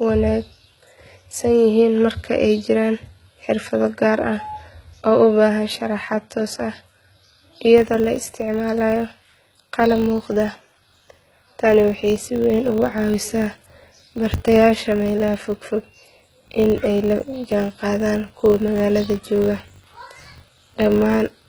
u wanaagsan yihiin marka ay jiraan xirfado gaar ah oo u baahan sharaxaad toos ah iyadoo la isticmaalayo qalab muuqda. Tani waxay si weyn uga caawisaa bartayaasha meelaha fogfog in ay la jaanqaadaan kuwa magaalada jooga. Dhamaan